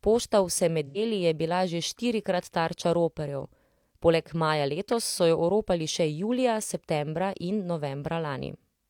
Pošta v Semedeli je bila že štirikrat tarča roparjev, poleg maja letos so jo oropali še julija, septembra in novembra lani.